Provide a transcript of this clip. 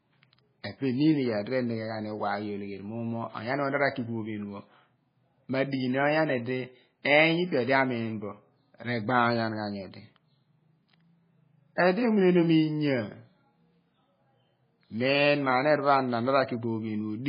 epe eniin iyaar di re nigheghani owaghi olegheri mu mo onyani pho na raki bo ophiin pho madighi ni onyani di eny ipe odi amiin bo regbaanyan ghan nyodi edi emuneniom inya miin ma aniir pho ana na ra ki bo ophiin pho